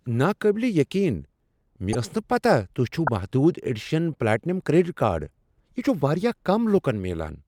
ناقابل یقین! مےٚ ٲس نہٕ پتاہ توہہِ چھوٗو محدود ایڈیشن پلاٹینم کریڈٹ کارڈ ۔ یہِ چھٗ وارِیاہ كم لوكن میلان ۔